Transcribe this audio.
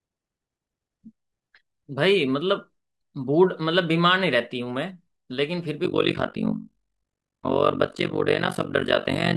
भाई मतलब बूढ़ मतलब बीमार नहीं रहती हूँ मैं लेकिन फिर भी गोली खाती हूँ और बच्चे बूढ़े ना सब डर जाते हैं